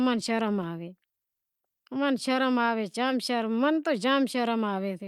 اماں نی شرم آوے، جام شرم آوے سے